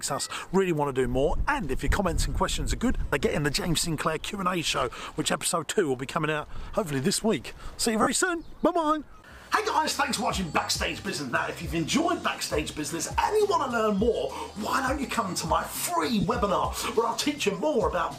us really want to do more. And if your comments and questions are good, they get in the James Sinclair Q&A show, which episode two will be coming out hopefully this week. See you very soon. Bye-bye. Hey guys, thanks for watching Backstage Business. Now, if you've enjoyed Backstage Business and you want to learn more, why don't you come to my free webinar where I'll teach you more about